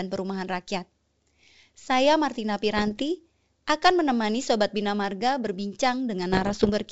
dan Perumahan Rakyat. Saya Martina Piranti akan menemani Sobat Bina Marga berbincang dengan narasumber